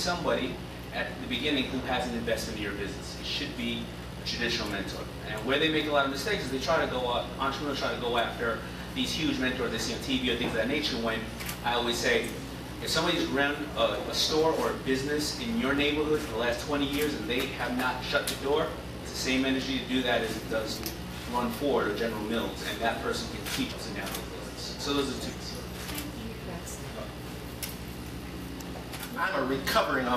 somebody at the beginning who has an investment in your business. It should be a traditional mentor. And where they make a lot of mistakes is they try to go out, entrepreneurs try to go after these huge mentors they see on TV or things of that nature when I always say, if somebody's run a, a, store or a business in your neighborhood for the last 20 years and they have not shut the door, it takes the same energy to do that as it does run Ford or General Mills, and that person can teach those and now. So those are two I'm a recovering